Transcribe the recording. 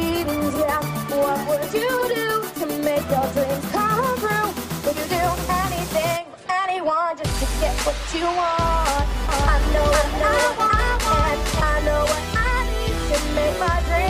yeah. What would you do to make your dreams come true? Would you do anything, anyone, just to get what you want? I know what I